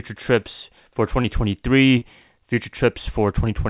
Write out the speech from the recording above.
future trips for 2023, future trips for